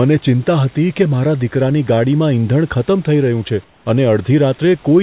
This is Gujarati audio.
મને ચિંતા હતી કે મારા દીકરાની ગાડીમાં ઈંધણ ખતમ થઈ રહ્યું છે અને અડધી રાત્રે કોઈ